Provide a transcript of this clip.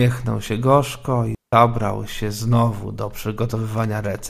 uśmiechnął się gorzko i zabrał się znowu do przygotowywania